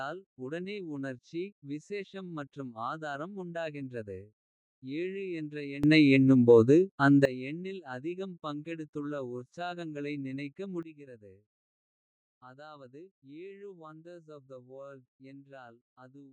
உடனே உணர்ச்சி. விசேஷம் மற்றும் ஆதாரம் உண்டாகின்றது என்ற எண்ணை. எண்ணும்போது அந்த எண்ணில் அதிகம் பங்கெடுத்துள்ள. உற்சாகங்களை நினைக்க முடிகிறது அதாவது. என்றால் அது